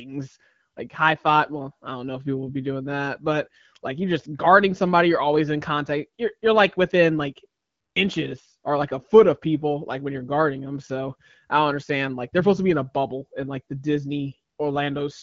touchings like high five. Well, I don't know if people will be doing that, but like you're just guarding somebody. You're always in contact. You're you're like within like inches or like a foot of people like when you're guarding them. So I don't understand. Like they're supposed to be in a bubble in like the Disney Orlando